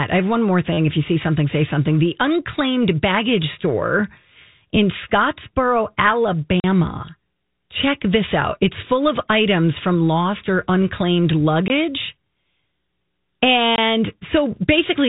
I have one more thing. If you see something, say something. The unclaimed baggage store in Scottsboro, Alabama. Check this out. It's full of items from lost or unclaimed luggage and so basically,